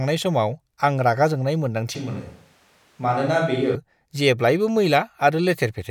थांनाय समाव आं रागा जोंनाय मोन्दांथि मोनो, मानोना बेयो जेब्लाबो मैला आरो लेथेर-फेथेर!